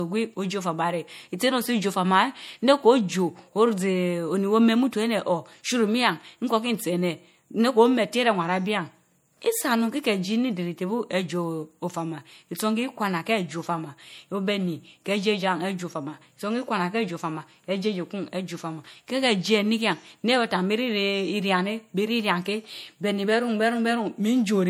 gwi ijiijo ofama reh, itie oh ozi jo ofoma heh ko jo ozeh oni weh omeh imutu weh aneh or chutu miyen, nkor kii ntii éneh neh ko meh tiereh warah abian, isa onun kikeh ji ineh iteriteh bu ejo ofama, isaan kii kwana keh jo ofama obeni. ke jie jian ejo ofama, itsan kii kwana kewo ofama ejie jeh kan ejo ofama, key keh jie innikien, neh atan mii rii reh eeeh Irian neh, bii ri Irian keh beh nii beh ruun, beh ruun, miin jo